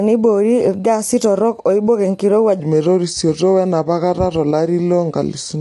teneiboori ilgaasi torok oibok enkirowuaj metorisioto wenapakata tolari le